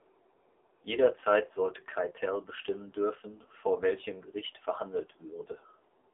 Jederzeit sollte Keitel bestimmen dürfen, vor welchem Gericht verhandelt würde.